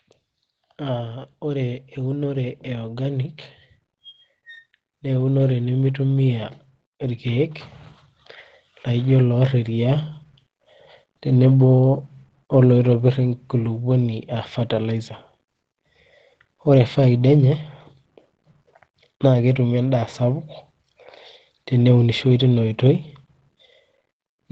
aa ore eunore e organic naa eunore nemitumia irkeek laijo loorr eriaa tenebo oloitopirr enkulupuoni aa fertilizer ore faida enye naa ketumi endaa sapouk teneunishoi tina oitoi